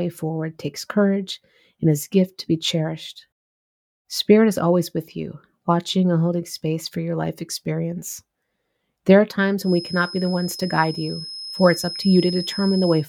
forward takes courage and is a gift to be cherished. Spirit is always with you, watching and holding space for your life experience. There are times when we cannot be the ones to guide you, for it's up to you to determine the way